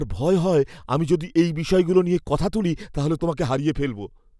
ভয় হয় আমি যদি এই বিষয়গুলো নিয়ে কথা তুলি তাহলে তোমাকে হারিয়ে ফেলব।